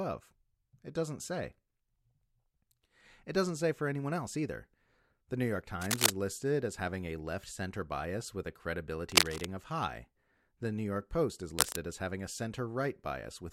above? It doesn't say. It doesn't say for anyone else either. The New York Times is listed as having a left center bias with a credibility rating of high. The New York Post is listed as having a center right bias with